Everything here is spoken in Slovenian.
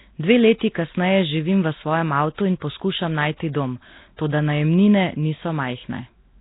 Dve leti kasneje živim v svojem avtu in poskušam najti dom, toda najemnine niso majhne.